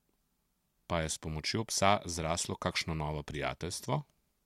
Pa je s pomočjo psa zraslo kakšno novo prijateljstvo?